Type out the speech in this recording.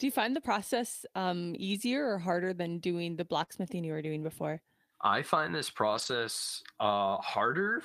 do you find the process um, easier or harder than doing the blacksmithing you were doing before? I find this process uh, harder